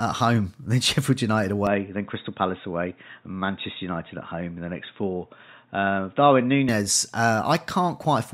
at home, then Sheffield United away, then Crystal Palace away, and Manchester United at home in the next four. Uh, Darwin Nunez, uh, I can't quite afford